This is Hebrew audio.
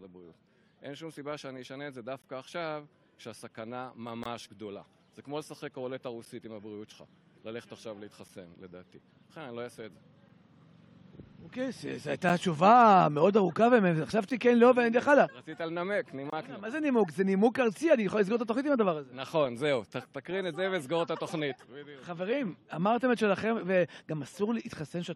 הבריאות. אין שום סיבה שאני אשנה את זה דווקא עכשיו, כשהסכנה ממש גדולה. זה כמו לשחק רולטה רוסית עם הבריאות שלך, ללכת עכשיו להתחסן, לדעתי. לכן אני לא אעשה את זה. אוקיי, זו הייתה תשובה מאוד ארוכה, וחשבתי כן, לא, ואין דרך הלאה. רצית לנמק, נימקנו. מה זה נימוק? זה נימוק ארצי, אני יכול לסגור את התוכנית עם הדבר הזה. נכון, זהו, תקרין את זה וסגור את התוכנית. חברים, אמרתם את שלכם, וגם אסור להתחסן שאתה